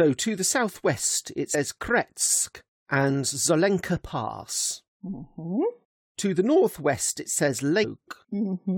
to the southwest it says Krezk and Tsolenka Pass. Mm-hmm. To the northwest it says Lake Mm-hmm.